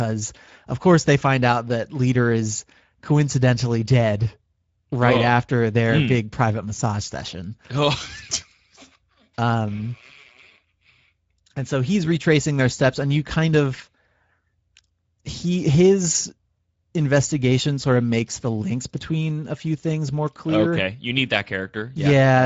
because of course they find out that leader is coincidentally dead right oh. after their mm. big private massage session. Oh. um and so he's retracing their steps and you kind of he his investigation sort of makes the links between a few things more clear. Okay, you need that character. Yeah, yeah